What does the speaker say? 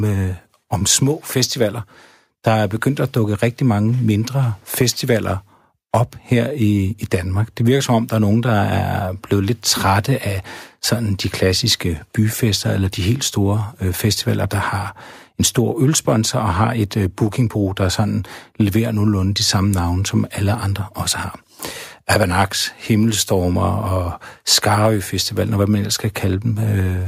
øh, om små festivaler. Der er begyndt at dukke rigtig mange mindre festivaler op her i, i Danmark. Det virker som om, der er nogen, der er blevet lidt trætte af sådan de klassiske byfester eller de helt store øh, festivaler, der har en stor ølsponsor og har et øh, bookingbureau, der sådan leverer nogenlunde de samme navne, som alle andre også har. Avanax, Himmelstormer og skarø Festival, og hvad man ellers skal kalde dem, øh,